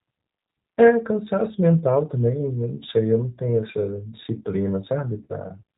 É, cansaço mental também, eu não sei, eu não tenho essa disciplina, sabe? Pra,